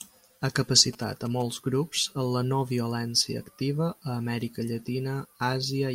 Ha capacitat a molts grups en la no-violència activa a Amèrica Llatina, Àsia